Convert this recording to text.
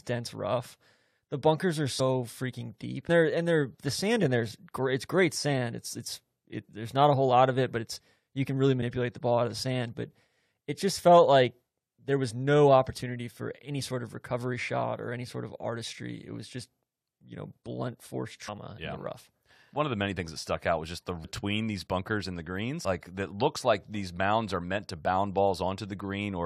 dense rough. The bunkers are so freaking deep, they're and they're the sand in there's great. It's great sand. It's it's it, there's not a whole lot of it, but it's you can really manipulate the ball out of the sand. But it just felt like there was no opportunity for any sort of recovery shot or any sort of artistry. It was just you know blunt force trauma yeah. in the rough one of the many things that stuck out was just the between these bunkers and the greens. Like that looks like these mounds are meant to bound balls onto the green